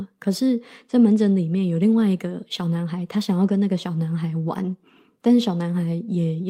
可是，在门诊里面有另外一个小男孩，他想要跟那个小男孩玩，但是小男孩也